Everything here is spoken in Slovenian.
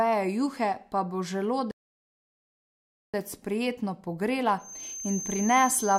goveje juhe pa bo želodec prijetno pogrela in prinesla vanj potrebne količine